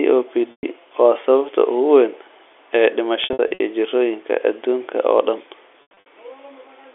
COPD waa sababta ugu weyn ee dhimashada iyo jirrooyinka adduunka oo dhan.